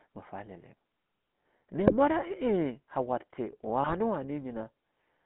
ma fa lele. Ni mwara a ein ha warte wane-wane nyina